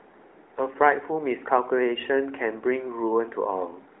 a frightful miscalculation can bring ruin to all